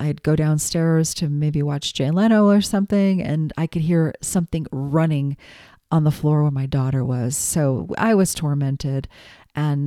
I'd go downstairs to maybe watch Jay Leno or something, and I could hear something running on the floor where my daughter was. So I was tormented, and